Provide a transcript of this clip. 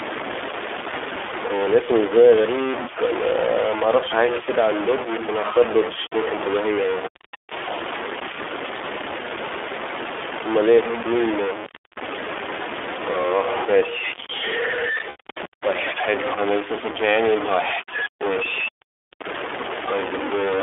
هو الاسم بالنسبة لي غريب فانا ما اعرفش حاجات كتير عن دوج فانا هختار دوج ممكن تبقى هي يعني امال ايه مين اه ماشي طيب حلو انا لسه صفر يعني وانت واحد ماشي طيب